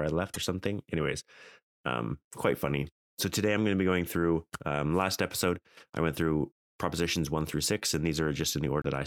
I left or something. Anyways, um, quite funny. So today I'm going to be going through um, last episode. I went through propositions one through six, and these are just in the order that I